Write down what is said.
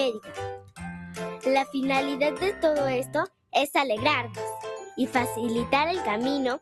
médica. La finalidad de todo esto es alegrarnos y facilitar el camino